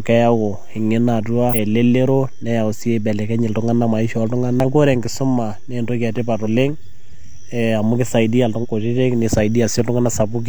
eyau engeno atu eleroro. neeku ore enkisuma naa entoki etipat oleng'.amu kisaidia iltunganakkutitik, nisaidia sii iltunganak sapukin,